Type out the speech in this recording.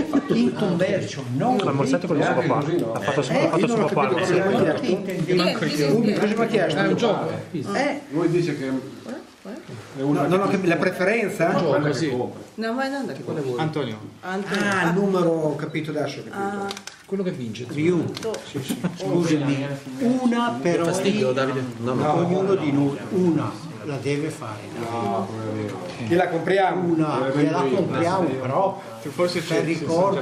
Intonvercio, non l'ha morsato con il suo papà. Ha fatto il suo papà, eh, non si è chiesto. È un gioco. Eh. Lui dice che No, non ho la preferenza? No, quella così. No, ma non è quella vuoi. Antonio. Antonio. Ah, il numero capito adesso ho capito. Ah. Quello che vince. Triunfo. Sì, sì. Scusami. Una per ogni... Fastidio, Davide. No, no, ognuno di noi. Una la deve fare. No, sì. Che la compriamo? Una, che la compriamo io. però se fosse c'è cioè, il ricordo.